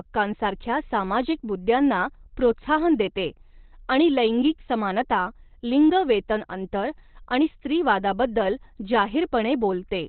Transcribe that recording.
हक्कांसारख्या सामाजिक मुद्द्यांना प्रोत्साहन देते आणि लैंगिक समानता, लिंग वेतन अंतर आणि स्त्रीवादाबद्दल जाहीरपणे बोलते.